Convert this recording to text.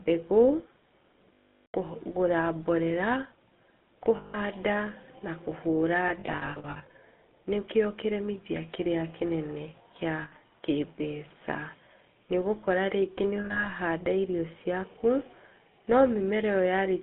mbegũ, kũgũra mborera, kũhanda na kũhũra ndawa, nĩkĩo kĩremithia kĩrĩa kĩnene gĩa kĩmbeca. Nĩũgũkora rĩngĩ nĩũrahanda irio ciaku, Nomĩmera ĩo yarĩkia